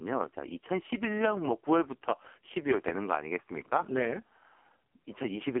자, 2011년 뭐 9월부터 12월 되는 거 아니겠습니까? 네. 2021년?